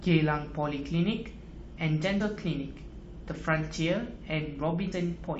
Geylang Polyclinic and Dental Clinic the Frontier and Robinson